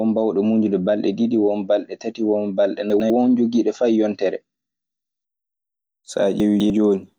won mbawde munjudee balnde ndidi won balnde tati won balnde na'i won jogginde fey yonttere. So a ƴeewii